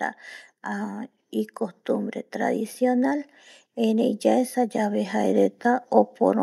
icostumbre traducional erei yaesa yave jae reta,